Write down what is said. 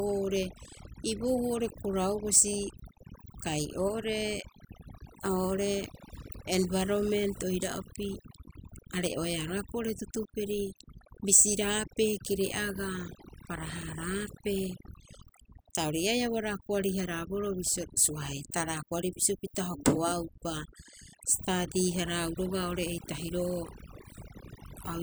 oo'ore iboou oo'ore korau basi, kai oo'ore, oo'ore enbarabent oira'opi. Are'oeaa roga'a hioko'i oo'ore tutuperi bisiraape kere'aga para- haraape. Hapita ori ii'aa haia ua raako ari- haraaboroo hisio suaheetaa bisio pita hokoaupa. Sitarii- haraau roga'a oo'ore ei tahiro'oo a